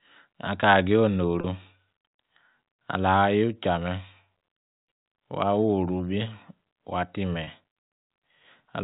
akaaghi onoru, alaa’ wawon